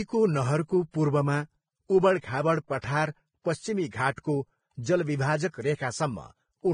नहरको पूर्वमा, उबडखाबड पठार पश्चिमी घाटको जलविभाजक रेखासम्म